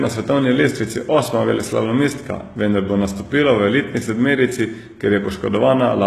na svetovni lestvici osma veleslalomistka, vendar bo nastopila v elitni sedmerici, ker je poškodovana